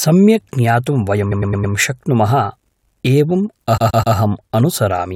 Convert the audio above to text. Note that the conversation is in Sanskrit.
सम्यक् ज्ञातुं वयं शक्नुमः एवम् अहं अनुसरामि